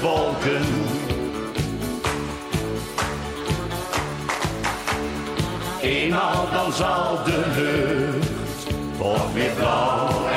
Eenmaal dan zal de lucht toch weer blauw